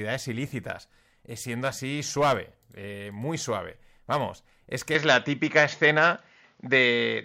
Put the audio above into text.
actividades ilícitas, eh, siendo así suave, eh, muy suave. Vamos, es que es la típica escena de,